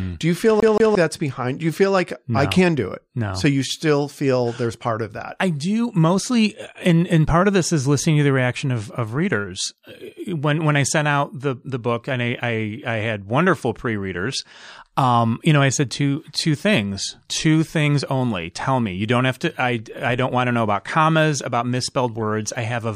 do you feel that's behind do you feel like no. i can do it no so you still feel there's part of that i do mostly and and part of this is listening to the reaction of of readers when when i sent out the the book and i i, I had wonderful pre-readers um, you know, I said two two things, two things only. Tell me. You don't have to. I I don't want to know about commas, about misspelled words. I have a